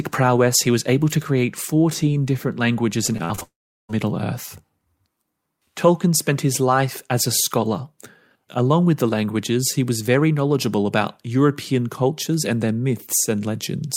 prowess, he was able to create 14 different languages and alphabets Middle Earth. Tolkien spent his life as a scholar. Along with the languages, he was very knowledgeable about European cultures and their myths and legends.